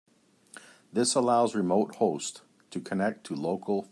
This allows remote hosts to connect to local